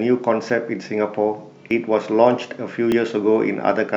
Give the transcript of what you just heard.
new concept in Singapore IT was launched A few years ago in other